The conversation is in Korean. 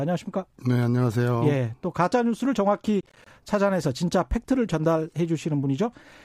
안녕하십니까? 네, 안녕하세요. 예, 또 가짜 뉴스를 정확히 찾아내서 진짜 팩트를 전달해 주시는 분이죠.